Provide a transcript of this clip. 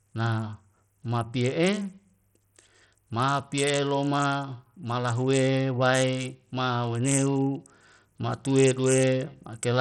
na ma pie e ma pie e loma malahuwe wae ma wuneu matue duwe